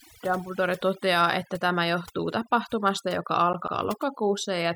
Dumbledore toteaa, että tämä johtuu tapahtumasta, joka alkaa lokakuussa ja